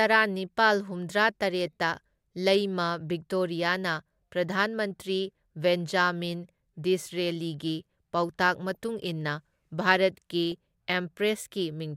ꯇꯔꯥꯅꯤꯄꯥꯜ ꯍꯨꯝꯗ꯭ꯔꯥ ꯇꯔꯦꯠꯇ ꯂꯩꯃ ꯚꯤꯛꯇꯣꯔꯤꯌꯥꯅ ꯄ꯭ꯔꯙꯥꯟ ꯃꯟꯇ꯭ꯔꯤ ꯕꯦꯟꯖꯥꯃꯤꯟ ꯗꯤꯁꯔꯦꯂꯤꯒꯤ ꯄꯥꯎꯇꯥꯛ ꯃꯇꯨꯡ ꯏꯟꯅ ꯚꯥꯔꯠꯀꯤ ꯑꯦꯝꯄ꯭ꯔꯦꯁꯀꯤ